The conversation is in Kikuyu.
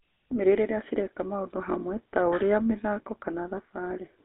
Bamĩrĩ rĩrĩa cireka maũndũ hamwe, ta ũrĩa mathako kana thabarĩ,